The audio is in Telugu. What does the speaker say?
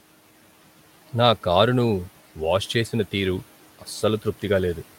నా కారును వాష్ చేసిన తీరు అస్సలు తృప్తిగా లేదు.